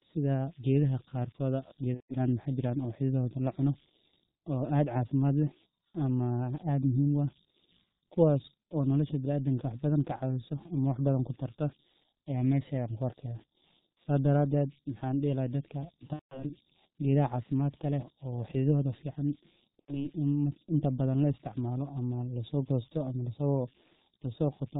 qarkodha maxaa jira xididadhoda lacuno sas daraded maxan dihi laha geedaha mirahodha hala cuno